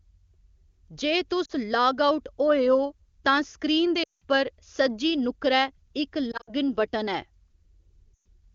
जे तुस log out होए हो, तां स्क्रीन दे उप्पर सज्जी नुक्करै इक लागिन बटन ऐ।